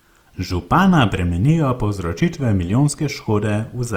Župana bremenijo povzročitve milijonske škode v